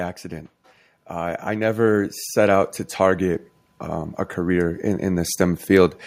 accident. Uh, I never set out to target um, a career in, in the STEM field.